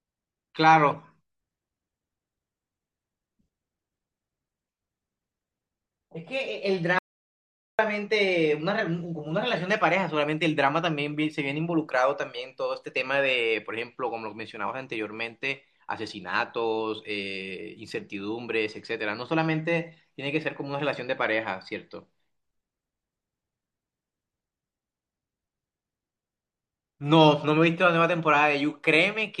claro. Es que eh, el drama solamente una, re- como una relación de pareja, solamente el drama también vi- se viene involucrado también todo este tema de, por ejemplo, como lo mencionabas anteriormente, asesinatos, eh, incertidumbres, etcétera. No solamente tiene que ser como una relación de pareja, ¿cierto? No, no me he visto la nueva temporada de You. Créeme